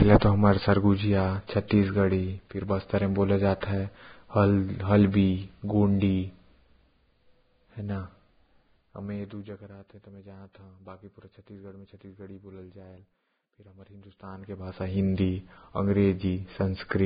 पहले त हमर सरगुजिओ छत्तीसगढ़ फिर बस्तर म बोले जाते हलबी गुंडी अब ए दो जगह रहे हो मोला आएल पर छत्तीसगढ़ म बोले जाते छत्तीसगढ़ के प्रमुख भाषा छत्तीसगढ़ी। फिर हमर हिन्दुस्तान के भाषा हिंदी आऊ अंग्रेजी आऊ संस्कृत